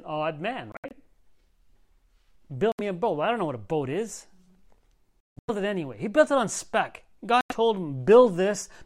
odd man, right? Build me a boat. I don't know what a boat is. Build it anyway. He built it on spec. God told him, build this